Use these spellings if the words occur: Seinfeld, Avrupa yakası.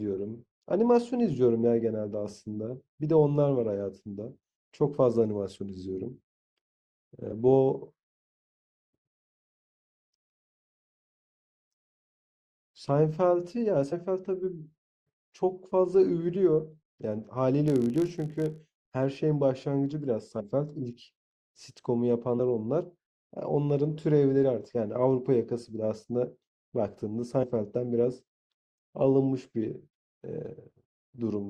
izliyorum. Animasyon izliyorum ya genelde aslında. Bir de onlar var hayatımda. Çok fazla animasyon izliyorum. Ee, bu Seinfeld'i ya Seinfeld tabii çok fazla övülüyor. Yani haliyle övülüyor çünkü her şeyin başlangıcı biraz Seinfeld. İlk sitcom'u yapanlar onlar. Yani onların türevleri artık yani Avrupa yakası bile aslında baktığında Seinfeld'den biraz alınmış bir e, durumda.